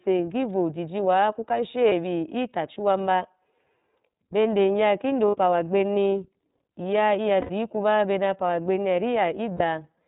tse ki vou ajiji wa ku ka she bi ita chuwam ba, be nde ya ki ndo pa wa gbe ni ya i ya du wu ba be dan pa wa gbe ni ri ya ki dan